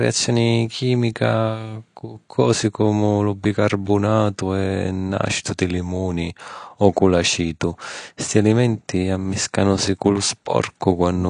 reazioni chìmica cu cosi comu lu bicarbunatu e n'àcitu di limuni o cu l'acìtu. Sti elementi, ammiscànnusi cu lu sporcu quannu